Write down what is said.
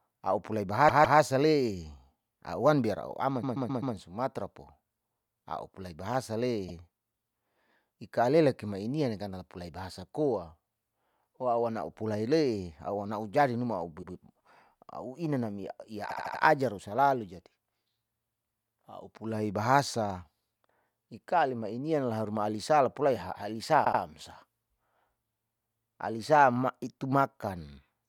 a'u pula bahasa le'e a'u wan biar a'u aman sumatra po a'u pulau bahasa le ika alela ki mai ipula baha koa awana a'u upulai le a'u wana ujadi numu au ina namia ajar salao jadi, au pulia bahasa ika ilema inia lai haruma alesa lapu laiha alisa amsa, alisa ama itu makan.